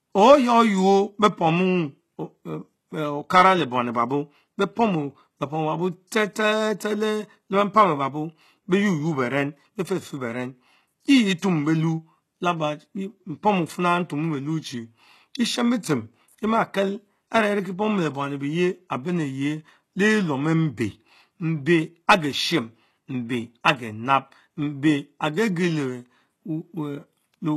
Oya yuorr beh pomu okara le buan ebabo beh Pom ebabo tsetse tse le benpam ebabo beh yuora yuork beven, befefer beren yiveetummu belum labe, mpomu fine ntumurbeluu chie etchen bitschem bitseheme emakel aré iriekie pomu bepom leh buan enh beyien, Abenneh ayeh lelie morm embe, mbe ageshime, mbe agenas, mbe agegele и